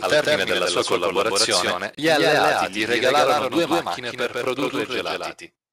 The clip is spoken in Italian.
Al termine della sua collaborazione, gli alleati gli regalarono due macchine per produrre gelati.